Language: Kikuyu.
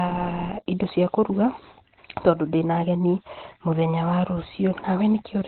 indo cia kũruga, tondũ ndĩna ageni mũthenya wa rũcio, nawe nĩkĩ